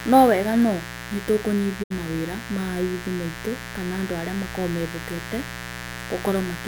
wega no, nĩtũkũkũnyihia mawĩra ma a youth aitũ kana andũ arĩa makoragwo mehokete gũkorwo